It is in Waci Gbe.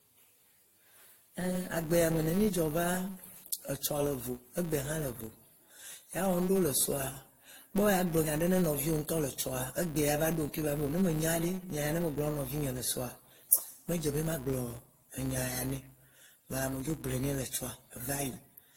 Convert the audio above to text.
Agbe ya me ne mì dzɔ va, etsɔ le vo, egbea tsã le vo, ya wɔ ŋɖewo le tsɔa, kpɔ ya gblɔ nya ɖe ne nɔviwo ŋtɔ le tsɔa, egbe ya va ɖo ŋkui ava be ne me nya ɖe, nya ya ne megblɔ ne nɔvinye le tsɔa, me dze be ma gblɔ anya ya nɛ o, vɔa me dzo gblɔe nɛ le tsɔa vayi,